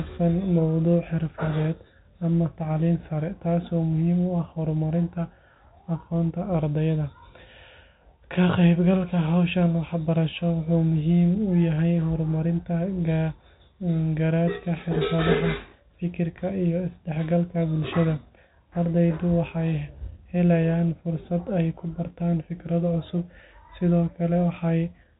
saabsan mowduuc xirfadeed ama tacliin sare, taasoo muhiim u ah horumarinta aqoonta ardayda. Ka qaybgalka hawshan waxbarasho wuxuu muhiim u yahay horumarinta garaadka, xirfadaha fikirka iyo is-dhexgalka bulshada. Ardaydu waxay helayaan fursad ay ku bartaan fikrado cusub, sidoo kale waxay